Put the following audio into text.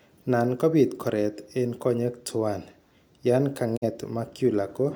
Nan kobit koreet en konyek tuwan yan kanget macula ko